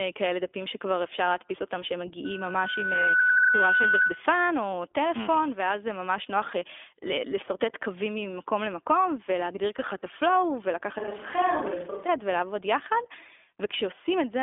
כאלה דפים שכבר אפשר להדפיס אותם, שמגיעים ממש עם uh, צורה של דפדפן או טלפון, mm. ואז זה ממש נוח uh, לשרטט קווים ממקום למקום, ולהגדיר ככה את הפלואו, ולקחת דף אחר, ולשרטט, ולעבוד יחד. וכשעושים את זה